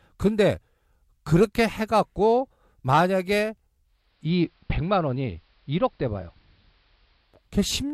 근데 그렇게 해 갖고 만약에 이 100만 원이 1억 돼 봐요. 걔 10년을